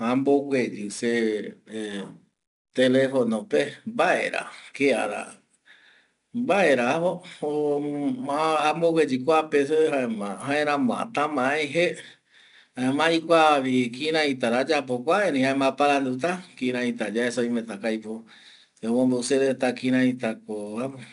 ambogueyi se eh telefono pe mbae ra, kiara mbaera apo ah ambogueyi kuape se jaema, jaeramo atu amae ae je jaema aikuaa vi kiraita ra ayapokua erei jaema aparanduta kiraita yaesa oimeta ko aipo omombeu se reta kiraita ko apo